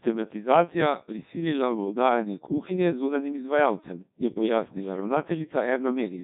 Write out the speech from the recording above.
sistematizacija prisilila v oddajanje kuhinje zunanjim izvajalcem, je pojasnila ravnateljica Erna Meglič.